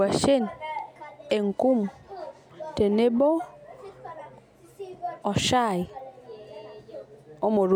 ,kwashen, enkum tenebo oshai omotorik